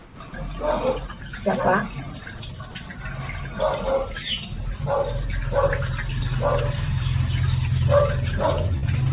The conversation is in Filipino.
Siapa? pa.